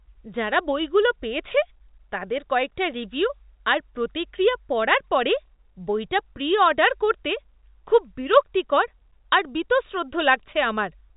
যারা বইগুলো পেয়েছে তাদের কয়েকটা রিভিউ আর প্রতিক্রিয়া পড়ার পরে বইটা প্রি অর্ডার করতে খুব বিরক্তিকর আর বীতশ্রদ্ধ লাগছে আমার।